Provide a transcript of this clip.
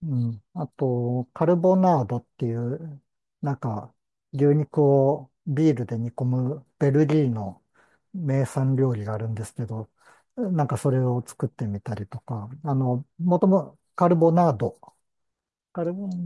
うん。あと、カルボナードっていう、なんか、牛肉をビールで煮込むベルギーの名産料理があるんですけど、なんかそれを作ってみたりとか、あの、もともカルボナード、カルボ、